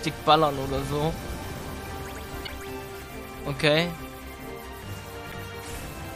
dick ballern oder so. Okay.